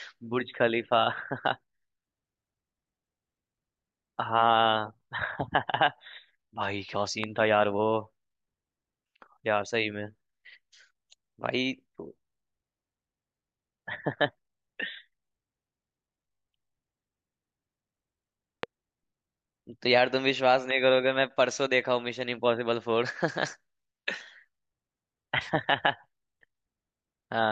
बुर्ज खलीफा हाँ भाई क्या सीन था यार वो यार सही में भाई तो यार तुम विश्वास नहीं करोगे मैं परसों देखा हूँ मिशन इम्पॉसिबल फोर हाँ